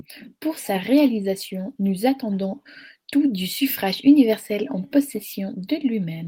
Pour sa réalisation, nous attendons tout du suffrage universel en possession de lui-même.